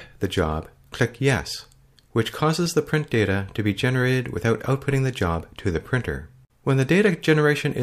the job, click yes, which causes the print data to be generated without outputting the job to the printer. When the data generation